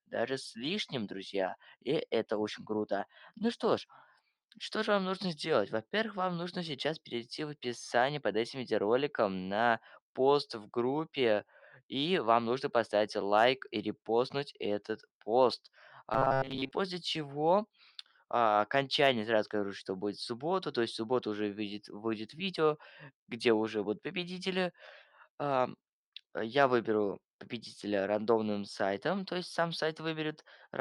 даже с лишним, друзья. И это очень круто. Ну что ж, что же вам нужно сделать? Во-первых, вам нужно сейчас перейти в описание под этим видеороликом на пост в группе, и вам нужно поставить лайк и репостнуть этот пост. А, и после чего а, окончание, сразу скажу, что будет суббота, то есть суббота уже выйдет, выйдет видео, где уже будут победители. А, я выберу победителя рандомным сайтом, то есть сам сайт выберет